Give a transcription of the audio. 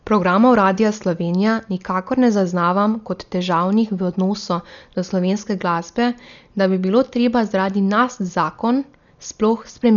Programov Radia Slovenija nikakor ne zaznavam kot težavnih v odnosu do slovenske glasbe, da bi bilo treba zaradi nas zakon sploh